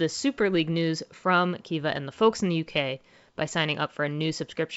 the Super League news from Caoimhe and the folks in the UK by signing up for a new subscription